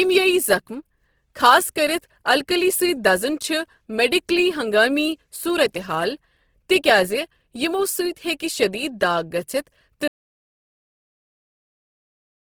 كیمیٲیی زخم، خاص كٔرِتھ الكلی سٕتۍ دزُن چھ میڈكلی ہنگٲمی صورت حال ، تہِ كیازِ یمو سٕتۍ ہیٚکہ شدید داغ گٔژھِتھ تہٕ